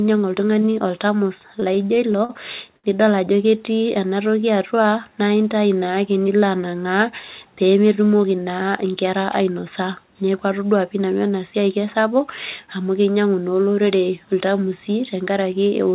ninyangu oltungani oltamos laijo ilo, nidol ajo ketii enatoki atua ,naa intayu naake nilo angaa pee metumoki naa nkera ainosa .Neeku etodua nanu ena siai kisapuk amu kinyangu naa olorere iltamusi tenkaraki